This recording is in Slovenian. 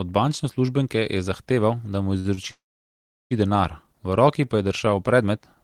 Od bančne uslužbenke je zahteval, da mu izroči denar, v roki pa je držal predmet,